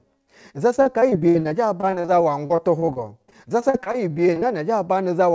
zhɛ ya banɛ zawa ngwu tu hwuga-o. izasa ka iyi biyɛ nɛ zhɛ bana zawa